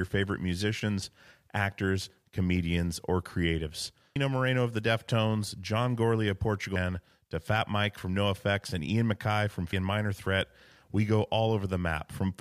your favorite musicians, actors, comedians, or creatives. Chino Moreno of the Deftones, John Gourley of Portugal Man, to Fat Mike from NoFX and Ian MacKaye from and Minor Threat, we go all over the map. From